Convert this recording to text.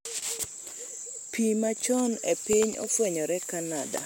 Pii machon e piny ofwenyore Canada